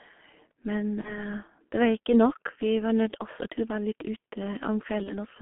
Men det var ikke nok, vi var nødt også til å være litt ute om kvelden også.